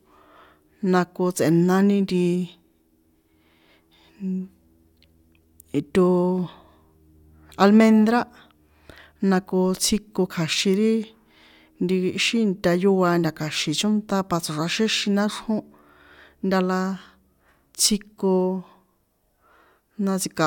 na ko tsꞌe̱nani ntiiiii, nnn itooooo, almendra, na ko tsjiko kja̱xin ri nti íxi ntayoa ntaka̱xi̱ chónṭa pa tsoxraxé náxrjó tsjiko na tsjika̱oni